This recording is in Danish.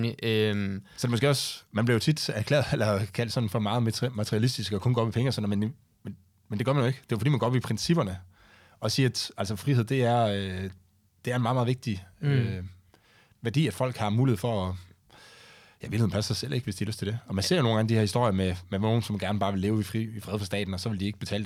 nemlig. Øhm... Så det måske også, man bliver jo tit erklæret, eller kaldt sådan for meget materialistisk og kun går op i penge og sådan men, men, men det gør man jo ikke. Det er jo fordi, man går op i principperne og siger, at altså, frihed, det er, øh, det er en meget, meget vigtig mm. øh, værdi, at folk har mulighed for at Ja, virkeligheden passer sig selv ikke, hvis de har lyst til det. Og man ser jo nogle gange de her historier med, med nogen, som gerne bare vil leve i, fri, i fred for staten, og så vil de ikke betale